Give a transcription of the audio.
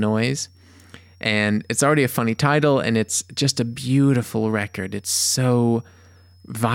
Illinoise. And it's already a funny title, and it's just a beautiful record. It's so